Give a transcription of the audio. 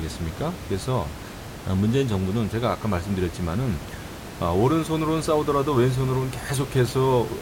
아니겠습니까? 그래서 어, 문재인 정부는 제가 아까 말씀드렸지만은 어, 오른손으로는 싸우더라도 왼손으로는 계속해서